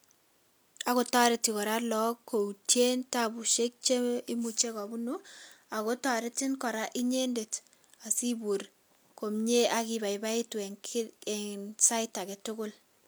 akotoreti kora look koutien tabusiek che imuche kobunu ,akotoretin kora inyendet asibur komie akibaibaitu eng sait age tugul.